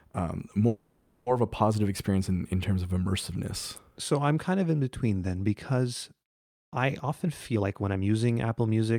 um, more of a positive experience in, in terms of immersiveness. So I'm kind of in between then because I often feel like when I'm using Apple Music,